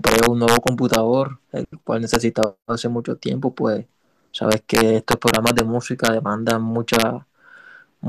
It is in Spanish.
un nuevo computador, el cual necesitaba hace mucho tiempo, pues sabes que estos programas de música demandan mucha,